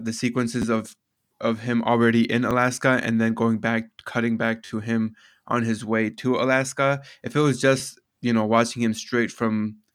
the sequences of of him already in Alaska and then going back, cutting back to him on his way to Alaska. If it was just you know watching him straight from